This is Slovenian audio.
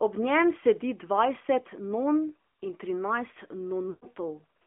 Ob njem sedi dvajset non in trinajst nonotov.